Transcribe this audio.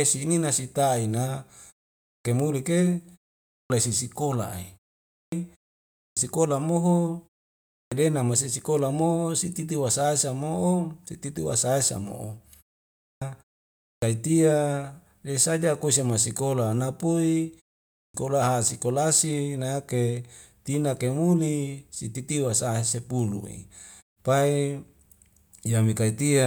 sinina sitaina keimulik ke lai li sikola'e pai sisikola moho nyahedena masi sikola mo sititi wa sai sa mo'o titi wai sai samo'o. nga yamekaitia rei saja akuese masikola napui masiko hasikola si nae ak ke tina keimuli sititiwa sa'ae sepulu e pae yami kaitia